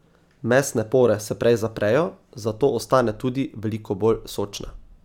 Mesne pore se prej zaprejo, zato ostane tudi veliko bolj sočna.